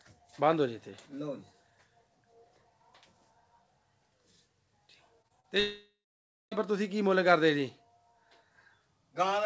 ਬੰਦ ਹੋ ਜੀ ਤੇ ਲਓ ਜੀ ਤੇ ਫਿਰ ਤੁਸੀਂ ਕੀ ਮੁੱਲ ਕਰਦੇ ਜੀ ਗਾਂ